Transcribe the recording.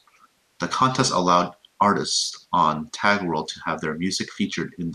The contest allowed artists on TagWorld to have their music featured in